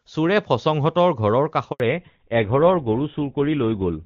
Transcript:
চোৰে ফচঙহঁতৰ ঘৰৰ কাষৰে এঘৰৰ গৰু চুৰ কৰি লৈ গল